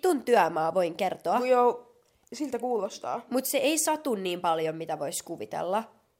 vittun työmaa, voin kertoa. No joo, siltä kuulostaa. Mut se ei satu niin paljon, mitä voisi kuvitella.